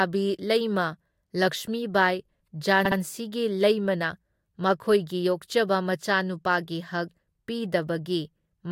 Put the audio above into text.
ꯂꯩꯃ ꯂꯛꯁꯃꯤꯕꯥꯏ, ꯓꯥꯟꯁꯤꯒꯤ ꯂꯩꯃꯅ ꯃꯈꯣꯢꯒꯤ ꯌꯣꯛꯆꯕ ꯃꯆꯥꯅꯨꯄꯥꯒꯤ ꯍꯛ ꯄꯤꯗꯕꯒꯤ